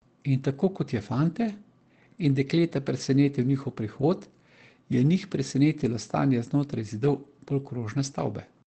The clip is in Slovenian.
In tako kot je fante in dekleta presenetil njihov prihod, je njih presenetilo stanje znotraj zidov polkrožne stavbe.